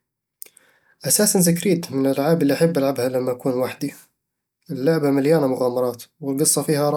أساسنز كريد من الألعاب اللي أحب ألعبها لما أكون لوحدي اللعبة مليانة مغامرات، والقصة فيها